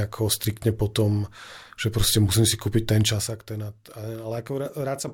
ako striktne tom, že proste musím si kúpiť ten časák, ten a, ale ako rád sa